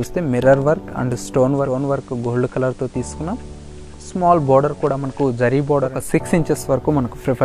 చూస్తే mirror work and stone work gold కలర్తో తీసుకున్నాం స్మాల్ బోర్డర్ కూడా మనకు జరీ బోర్డర్ అనేది ఒక సిక్స్ ఇంచెస్ వరకు మనకు ప్రిఫర్